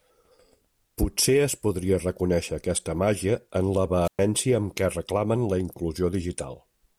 Potser es podria reconèixer aquesta màgia en la vehemència amb què reclamen la inclusió digital.